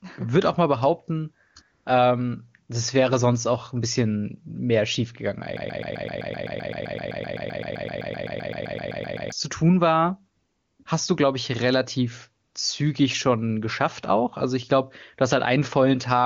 würde auch mal behaupten, ähm, das wäre sonst auch ein bisschen mehr schiefgegangen eigentlich, zu tun war, hast du, glaube ich, relativ zügig schon geschafft auch. Also ich glaube, du hast halt einen vollen Tag